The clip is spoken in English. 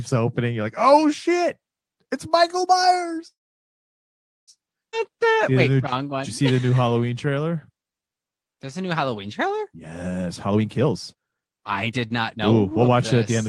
opening. You're like, oh shit, it's Michael Myers da, da. Wait, new, wrong one. Did you see the new Halloween trailer? There's a new Halloween trailer. Yes, Halloween Kills. I did not know. Ooh, we'll watch this. it at the end. Of